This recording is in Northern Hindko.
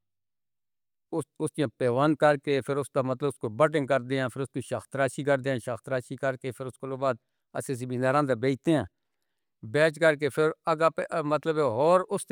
اوس دن پیوان کر کے پھر اوس دا مطلب کو واٹنگ کر دے۔ پھر اوس دی شاخ راشی کر دے۔ شاخ راشی کر کے پھر اوس دے بعد ایسے ایسے ویچدے ہن۔ ویچ کے پھر اگے مطلب ہور۔ اوس توں